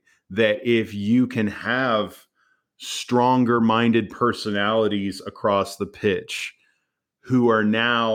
that if you can have stronger minded personalities across the pitch who are now